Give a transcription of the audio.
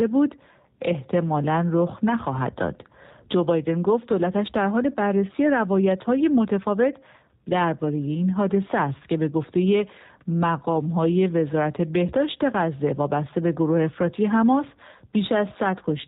بود احتمالا رخ نخواهد داد. جو بایدن گفت دولتش در حال بررسی روایت های متفاوت درباره این حادثه است که به گفته مقام های وزارت بهداشت غزه وابسته به گروه افراطی حماس بیش از 100 کشته